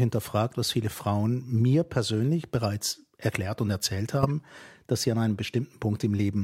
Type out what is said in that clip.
hinterfragt, was viele Frauen mir persönlich bereits erklärt und erzählt haben, dass sie an einem bestimmten Punkt im Leben